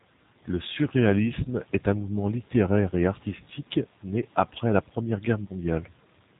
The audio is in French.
Le surréalisme est un mouvement littéraire et artistique né après la Première Guerre mondiale.